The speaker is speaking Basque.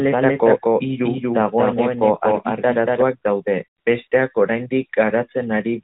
Ataletako hiru dagoeneko argitaratuak daude, besteak oraindik garatzen ari